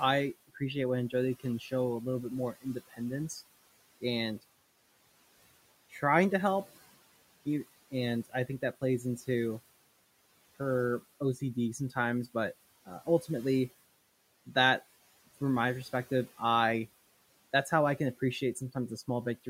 I appreciate when Jody can show a little bit more independence and trying to help, you and I think that plays into her OCD sometimes, but uh, ultimately, that from my perspective, I that's how I can appreciate sometimes the small victories